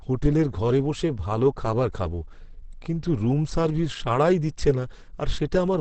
হোটেলের ঘরে বসে ভালো খাবার খাবো কিন্তু রুম সার্ভিস সাড়াই দিচ্ছে না আর সেটা আমার